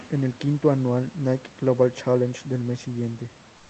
en el quinto anual "Nike Global Challenge" del mes siguiente.